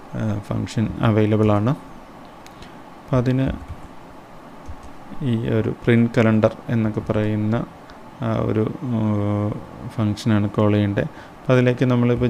function available ആണ് അപ്പം അതിന് ഈ ഒരു പ്രിൻ്റ് കലണ്ടർ എന്നൊക്കെ പറയുന്ന ഒരു ഫങ്ഷനാണ് കോളേജിൻ്റെ അപ്പോൾ അതിലേക്ക് നമ്മളിപ്പോൾ